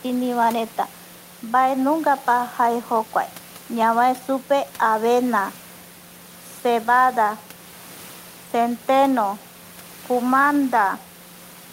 otinivivaereta, mbae nungapajae jokuae, ñavae supe avena, cebada, centeno, kumanda,